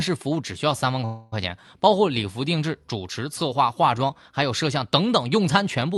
式服务只需要三万块钱，包括礼服定制、主持策划、化妆，还有摄像等等，用餐全部